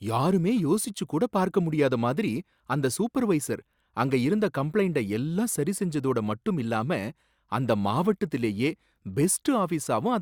யாருமே யோசிச்சு கூட பார்க்க முடியாத மாதிரி அந்த சூப்பர்வைசர் அங்க இருந்த கம்ப்ளைன்ட எல்லாம் சரி செஞ்சதோட மட்டும் இல்லாம அந்த மாவட்டத்திலேயே பெஸ்ட் ஆபீசாவும்